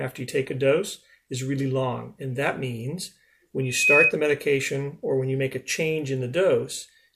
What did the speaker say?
after you take a dose is really long. And that means when you start the medication or when you make a change in the dose,